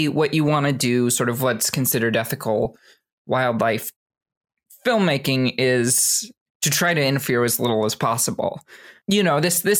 what you want to do sort of what's considered ethical wildlife filmmaking is to try to interfere as little as possible you know this this